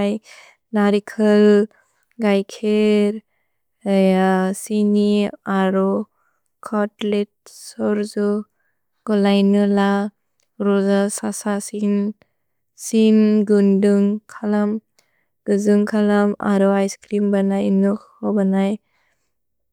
नरि खेर्, गै खेर्, सिनि अरो कोत्लेत् सोर्जु, गुलय्ने ल रोज सस सिन् गुन्दुन्ग् कलम्, गुजुन्ग् कलम् अरो एइस्क्रिम् बनय्ने हो बनय्।